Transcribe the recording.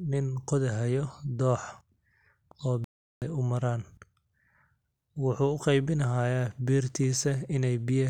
nin qodahayo dooxo oo u maraan. Wuxuu u qeyb inay hayaa beertisa inay biyaha